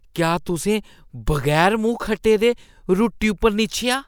क्या तुसें बगैर मूंह् खट्टे दे रुट्टी उप्पर निच्छेआ